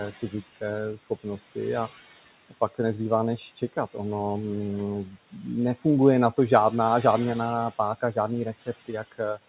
fyzické schopnosti a pak nezbývá než čekat. Ono mm, nefunguje na to žádná, žádná páka, žádný recept, jak